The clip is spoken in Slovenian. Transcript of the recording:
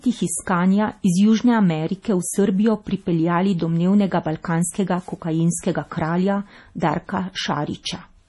letih iskanja iz Južne Amerike v Srbijo pripeljali domnevnega balkanskega kokainskega kralja Darka Šarića.